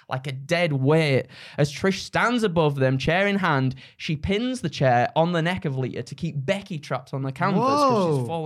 like a dead weight. As Trish stands above them, chair in hand, she pins the chair on the neck of Lita to keep Becky trapped on the canvas because she's fallen